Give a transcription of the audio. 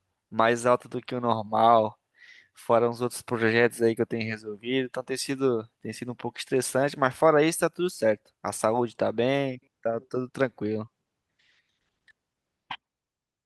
mais alta do que o normal. Fora uns outros projetos aí que eu tenho resolvido, então tem sido, tem sido um pouco estressante, mas fora isso tá tudo certo. A saúde tá bem, tá tudo tranquilo.